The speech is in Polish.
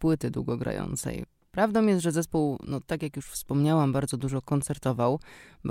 płyty długogrającej. Prawdą jest, że zespół, no tak jak już wspomniałam, bardzo dużo koncertował, bo